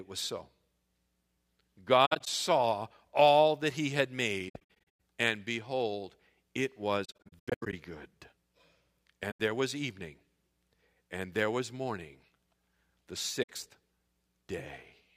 it was so. God saw all that he had made, and behold, it was very good. And there was evening, and there was morning, the sixth day.